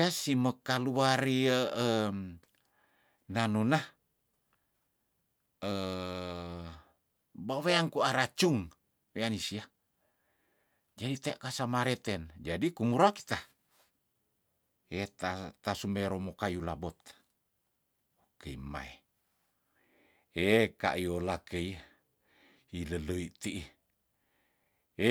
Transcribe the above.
sime kaluarie em nanuna beweang kuara cung weanisia jadi te kasa mareten jadi kumurah kita ehta- tasumero mokai yulabot pukimai, eh ka yola keih hilelei tiih eh